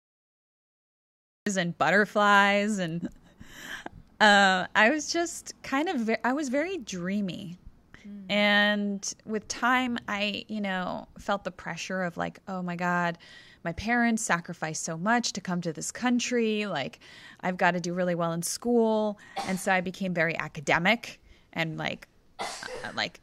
and butterflies, and uh, I was just kind of ve- I was very dreamy. Mm. And with time, I you know felt the pressure of like, oh my god, my parents sacrificed so much to come to this country. Like, I've got to do really well in school, and so I became very academic and like, uh, like